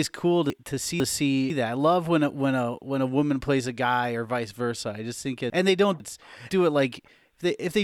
cool to see to see that i love when a, when a when a woman plays a guy or vice versa i just think it's and they don't do it like if they, if they